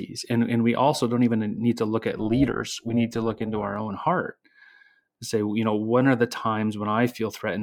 and and we also don't even need to look at leaders. We need to look into our own heart say, you know, when are the times when I feel threatened